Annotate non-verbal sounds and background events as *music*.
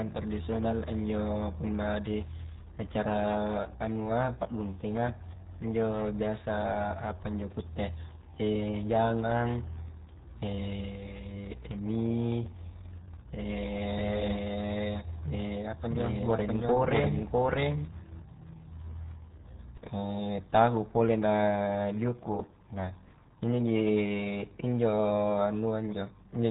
tradisional a injo punna di acara anua pa buntinga injo biasa apa injo kuitte *hesitation* jagang, *hesitation* mie *hesitation* apa injo *hesitation* goreng-goreng, *hesitation* tahu pole *hesitation* na juku, nah injo ji injo anua injo